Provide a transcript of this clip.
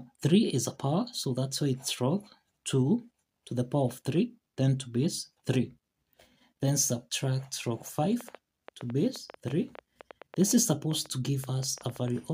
3 is a power so that's why it's log 2 to the power of 3 then to base 3 then subtract log 5 to base 3 this is supposed to give us a value